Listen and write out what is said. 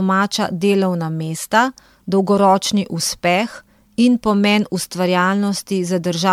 domača delovna mesta, dolgoročni uspeh in pomen ustvarjalnosti za